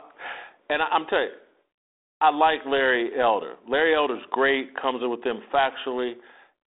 and I'm telling you, I like Larry Elder. Larry Elder's great, comes in with them factually.